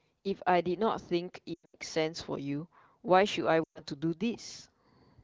if I did not think it make sense for you why should I want to do this